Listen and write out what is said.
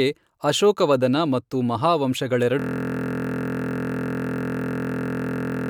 ಅಶೋಕವದನ ಮತ್ತು ಮಹಾವಂಶಗಳೆರಡೂ